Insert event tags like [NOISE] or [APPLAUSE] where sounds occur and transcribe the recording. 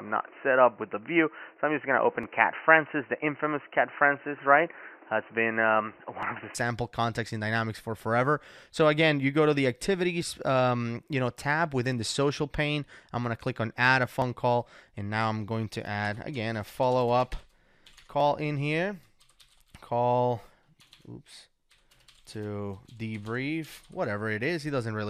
I'm not set up with the view, so I'm just gonna open Cat Francis, the infamous Cat Francis, right? That's been um, [LAUGHS] one of the sample contexts in Dynamics for forever. So again, you go to the activities, um, you know, tab within the social pane. I'm gonna click on add a phone call, and now I'm going to add again a follow up call in here. Call, oops, to debrief, whatever it is, it doesn't really